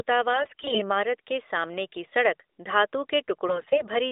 दूतावास की इमारत के सामने की सड़क धातु के टुकड़ों से भरी